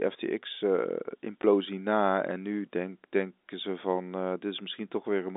FTX-implosie eh, na. En nu denk, denken ze van, eh, dit is misschien toch weer een